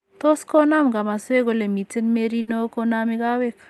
Tos konaam kamoswek ole miiten meriinook konaame kowek